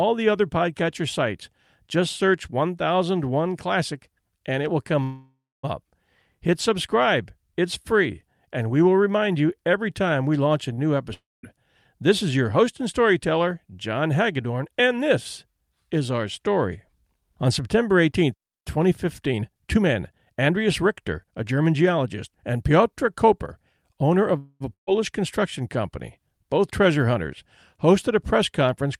all the other podcatcher sites. Just search 1001 Classic and it will come up. Hit subscribe, it's free, and we will remind you every time we launch a new episode. This is your host and storyteller, John Hagedorn, and this is our story. On September 18, 2015, two men, Andreas Richter, a German geologist, and Piotr Koper, owner of Polish construction company, both treasure hunters, hosted a press conference